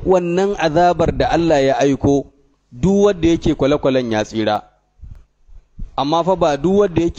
wannan azabar da Allah ya aiko duk wanda yake kwale-kwalen ya tsira amma fa ba duk wanda yake